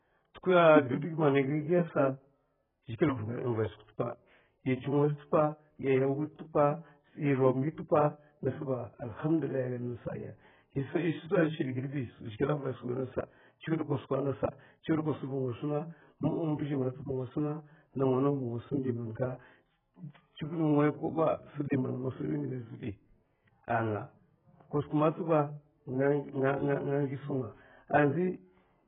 tè zluwèd ga man yè giya sa, zhigilè n'vayè skwi ga. yè chu ngoz tèpa yè yau wuday tèpa, yè rom gi tèpa, yè sun shidgid bi chivid kosuk ga angasa, chivid kosuk ga man yè suna angasa, nawa nawa bè sèdi maka, chivid n'way kob chivid man nga sunbi sa ta azbi, kosuk man nga suna, andzi